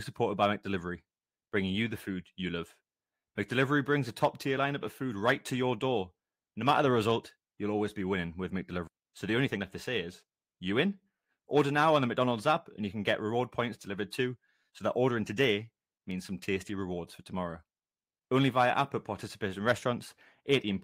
supported by McDelivery, bringing you the food you love. McDelivery brings a top tier lineup of food right to your door. No matter the result, you'll always be winning with McDelivery. So the only thing left to say is, you in? Order now on the McDonald's app and you can get reward points delivered too, so that ordering today means some tasty rewards for tomorrow. Only via app at participating restaurants, 18